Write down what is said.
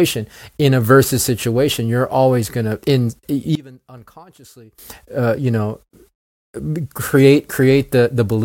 In a versus situation, you're always gonna in even unconsciously, uh, you know, create create the the